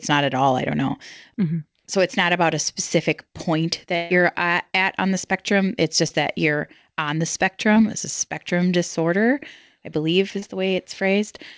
it's not at all. I don't know. Mm-hmm. So it's not about a specific point that you're at, at on the spectrum. It's just that you're on the spectrum. It's a spectrum disorder, I believe is the way it's phrased.